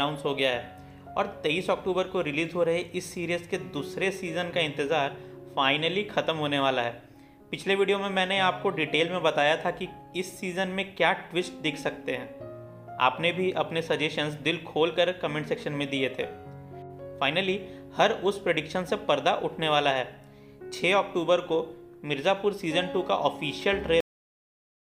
announce हो गया है और 23 अक्टूबर को रिलीज़ हो रहे इस सीरीज़ के दूसरे सीज़न का इंतज़ार फाइनली ख़त्म होने वाला है पिछले वीडियो में मैंने आपको डिटेल में बताया था कि इस सीज़न में क्या ट्विस्ट दिख सकते हैं आपने भी अपने सजेशंस दिल खोल कर कमेंट सेक्शन में दिए थे फाइनली हर उस प्रडिक्शन से पर्दा उठने वाला है 6 अक्टूबर को मिर्ज़ापुर सीज़न 2 का ऑफिशियल ट्रेलर